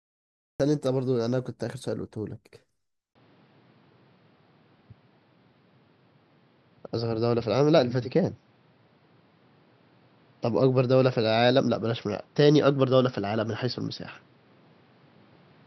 اسألني انت برضو انا كنت اخر سؤال قلته لك اصغر دولة في العالم لا الفاتيكان طب أكبر دولة في العالم لا بلاش من العالم. تاني أكبر دولة في العالم من حيث المساحة